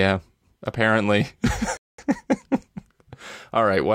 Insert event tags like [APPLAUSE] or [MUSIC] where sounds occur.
Yeah, apparently. [LAUGHS] All right,